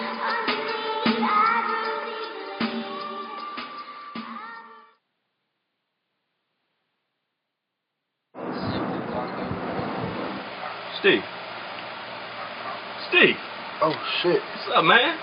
Steve. Steve. Oh shit. What's up, man?